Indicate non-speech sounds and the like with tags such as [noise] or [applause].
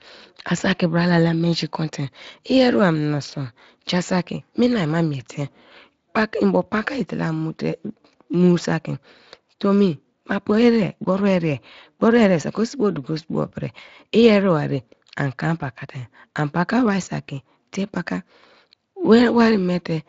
a saki bralala menji konte, i ereba mioso ja saki mina ma miete [unintelligible] mbo paka etela mute, mu saki tomi mapu ere, gboribo ere gbor ere saki o sibo du ko osibo pri i ere barie an kan. Pakate, an paka ba saki tie paka wari wari me te